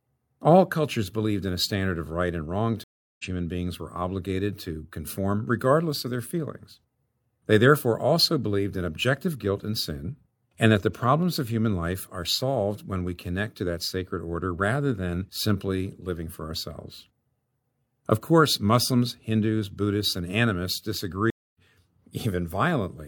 All cultures believed in a standard of right and wrong to human beings were obligated to conform regardless of their feelings. They therefore also believed in objective guilt and sin, and that the problems of human life are solved when we connect to that sacred order rather than simply living for ourselves. Of course, Muslims, Hindus, Buddhists, and animists disagreed, even violently,